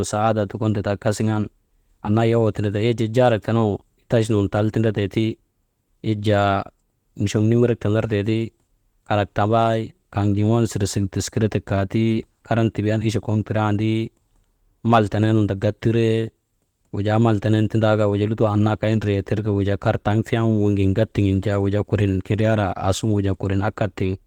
saadaa tukon teenaa kasiŋan annaa yowoo tindate, yak jaa jaarak tenegu, etach nun tendatee ti yak jaa, muchoŋ nimirek tannartee ti, kalak tambay kaŋ jin wansa sire wiskiiritek ka ti, karan tibiyan ichi koŋ tirandi mal tenee nun ta gat tiree, wujaa mal tenen tinda kaa, wujaa lutoo annaa kay ndriyee tir ka wujaa kar tan fiyan, wuŋin gat tiŋen jaa wujaa kindriyaraa aasuŋun wujaa kurin attak tiŋen